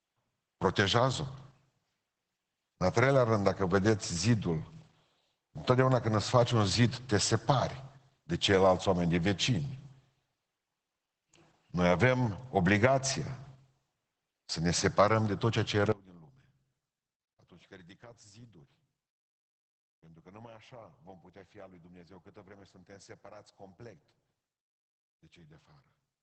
Protejează-o. La treilea rând, dacă vedeți zidul, întotdeauna când îți faci un zid, te separi de ceilalți oameni, de vecini. Noi avem obligația să ne separăm de tot ceea ce e rău din lume. Atunci că ridicați ziduri, pentru că numai așa vom putea fi al lui Dumnezeu câtă vreme suntem separați complet de cei de afară.